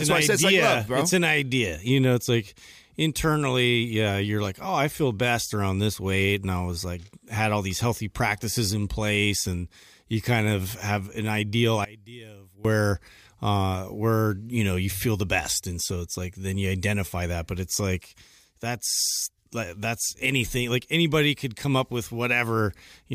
That's an idea. It's, like love, it's an idea. You know, it's like internally, yeah, you're like, oh, I feel best around this weight, and I was like, had all these healthy practices in place, and you kind of have an ideal idea of where, uh, where you know you feel the best, and so it's like then you identify that, but it's like that's that's anything like anybody could come up with whatever you